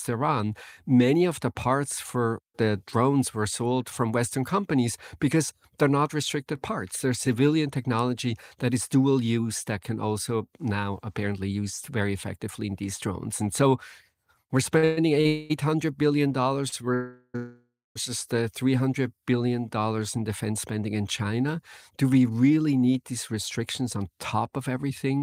Iran, many of the parts for the drones were sold from Western companies because they're not restricted parts. They're civilian technology that is dual use that can also now apparently used very effectively in these drones. And so we're spending $800 billion versus the $300 billion in defense spending in China. Do we really need these restrictions on top of everything?